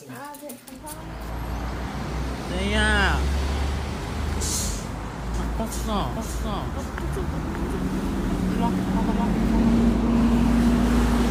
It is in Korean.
아네 감사합니다 네야 아 진짜 야, 어떡해 일로 와 봐봐